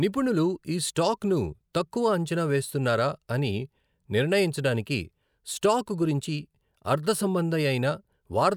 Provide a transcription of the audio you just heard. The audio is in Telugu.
నిపుణులు ఈ స్టాక్ను తక్కువ అంచనా వేస్తున్నారా అని నిర్ణయించడానికి స్టాక్ గురించి అర్థసంబంధియైన వార్తా